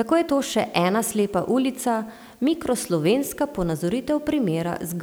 Tako je to še ena slepa ulica, mikro slovenska ponazoritev primera z